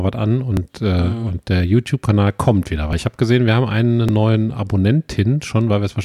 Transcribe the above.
was an und, äh, mhm. und der YouTube-Kanal kommt wieder. Weil ich habe gesehen, wir haben einen neuen Abonnentin schon, weil wir es